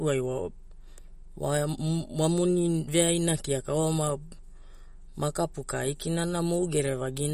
ai wamoni veaina kiaka wa makapu ka aikina na mou gerevaginai